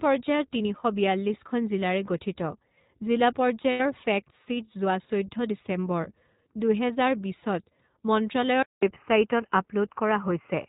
পৰ্যায়ত তিনি শ বিয়াল্লিছখন জিলাৰে গঠিত জিলা পৰ্যায়ৰ ফেক্টশ্বীট যোৱা চৈধ্য ডিচেম্বৰ, দুহেজাৰ বিছত মন্ত্ৰালয়ৰ ৱেবছাইটত আপলোড কৰা হৈছে।